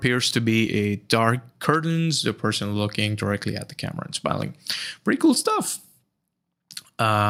appears to be a dark curtains, the person looking directly at the camera and smiling. Pretty cool stuff. Uh,